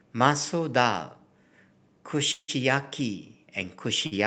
Masoor Dal Kushiyaki and Kushiyaki